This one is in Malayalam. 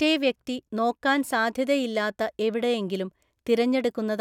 വ്യക്തി നോക്കാൻ സാധ്യതയില്ലാത്ത എവിടെയെങ്കിലും തിരഞ്ഞെടുക്കുന്നതാണ്